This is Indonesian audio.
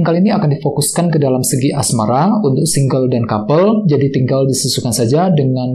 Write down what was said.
kali ini akan difokuskan ke dalam segi asmara untuk single dan couple, jadi tinggal disesuaikan saja dengan